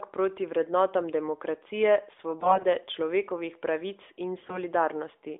proti vrednotam demokracije, svobode, človekovih pravic in solidarnosti,